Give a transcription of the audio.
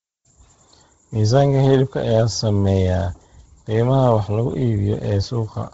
Miisaanka hilibka ayaa saameeya qiimaha wax lagu iibiyo ee suuqa.